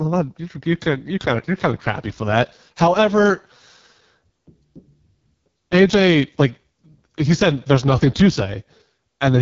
well, that, you're, you're kind of you're kind of crappy for that. However, AJ like he said, there's nothing to say, and then